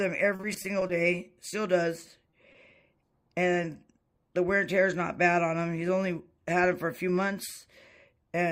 them every single day. Still does. And the wear and tear is not bad on him. He's only had them for a few months.